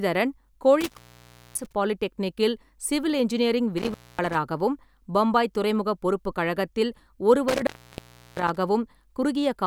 Sridharan Kozhikode பாலிடெக்னிக்கில் civil engineering விரிவுரையாளராகவும், பம்பாய் துறைமுகப் பொறுப்புக் கழகத்தில் ஒரு பயிற்சியாளராகவும் குறுகிய